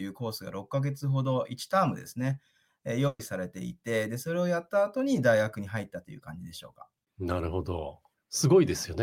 うコースが6ヶ月ほど1タームですね、えー用意されていて、で、それをやった後に大学に入ったという感じでしょうか。なるほど。すごいですよね。